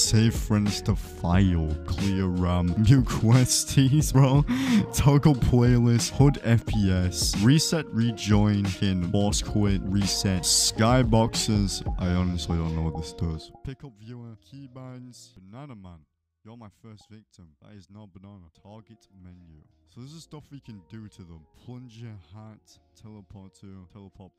save friends to file, clear RAM, new questies, bro, toggle playlist, hood FPS, reset, rejoin, in, boss quit, reset, skyboxes. I honestly don't know what this stores. Pickup viewer, keybinds, banana man. You're my first victim. That is not banana. Target menu. So this is stuff we can do to them. Plunger, hat, teleport to, teleport